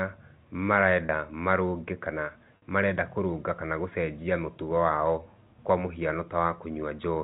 marenda marũnge, kana marenda kũrũnga kana gũcenjia mĩtugo wao kwa mũhiano ta wa kũnyua njohi.